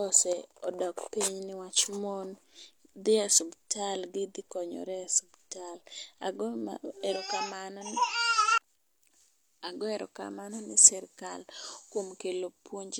ose odok piny newach mon dhi osiptal gidhi e osiptal ago erokamano. Ago erokamano ne srikal kuom kelo puonj